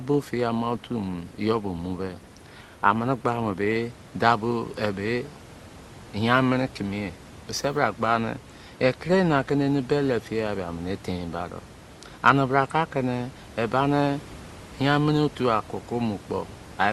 dabufe ebe otu mo yọ bo mube, amini gbade be yammiri kimi ye. Bisi bra gbani, kre na kimeni beli fiyeoha be bia, amini e tein ba do. Ani bra ka kiri kakini, ebani yammi ri otu yo aku kọ mu kpo, ae